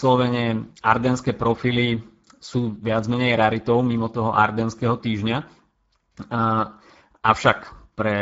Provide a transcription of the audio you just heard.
vyslovene ardenské profily sú viac menej raritou mimo toho ardenského týždňa. Avšak pre